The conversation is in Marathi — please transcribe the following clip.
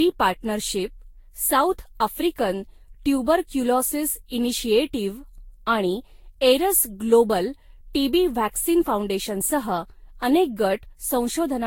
partnership, South African Tuberculosis Initiative आणि एरस ग्लोबल टीबी व्हॅक्सिन फाउंडेशनसह अनेक गट संशोधनात